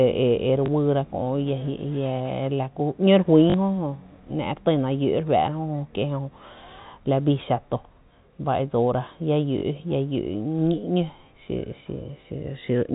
e re wyyra kö’ lla, lla, la kú ‘ñǿ re fýn jö kie’ la bii xa to ba o dsoora lla llǿǿ’ ñí’ ‘ñǿ xiro